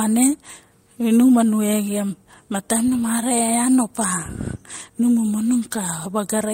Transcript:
vane inung ma nu exem ma taem nu ma ra e yan opa vos mo vaga